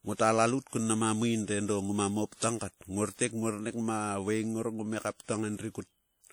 Ngota lalaut kun mnam a main to edo ngoma mo ptang kat. Nguornek ngma vaeno ngor ngome ka ptang en drikut